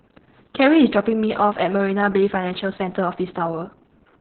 Keri IS dropping Me off At Marina Bay Financial Centre Office Tower